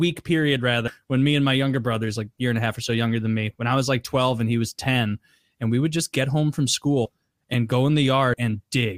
week period rather when me and my younger brothers, like year and a half or so younger than me, when I was like twelve and he was ten, and we would just get home from school and go in the yard and dig